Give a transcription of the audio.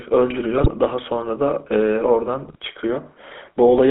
öldürüyor daha sonra da ee, oradan çıkıyor bu olayı